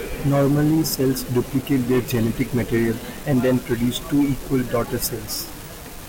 Normally, cells duplicate their genetic material and then produce two equal daughter cells.